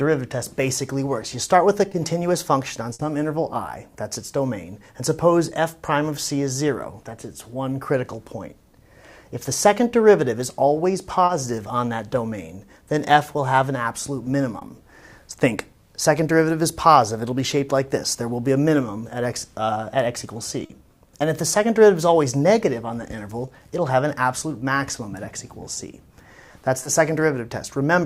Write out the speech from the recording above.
derivative test basically works. You start with a continuous function on some interval i, that's its domain, and suppose f prime of c is 0, that's its one critical point. If the second derivative is always positive on that domain, then f will have an absolute minimum. think, second derivative is positive, it'll be shaped like this. There will be a minimum at x, uh, at x equals c. And if the second derivative is always negative on the interval, it'll have an absolute maximum at x equals c. That's the second derivative test. Remember,